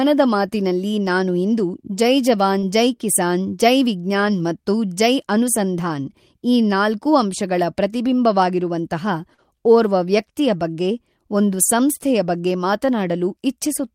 ಮನದ ಮಾತಿನಲ್ಲಿ ನಾನು ಇಂದು ಜೈ ಜವಾನ್ ಜೈ ಕಿಸಾನ್, ಜೈ ವಿಜ್ಞಾನ್ ಮತ್ತು ಜೈ ಅನುಸಂಧಾನ್ ಈ ನಾಲ್ಕೂ ಅಂಶಗಳ ಪ್ರತಿಬಿಂಬವಾಗಿರುವಂತಹ ಓರ್ವ ವ್ಯಕ್ತಿಯ ಬಗ್ಗೆ, ಒಂದು ಸಂಸ್ಥೆಯ ಬಗ್ಗೆ ಮಾತನಾಡಲು ಇಚ್ಛಿಸುತ್ತೇನೆ.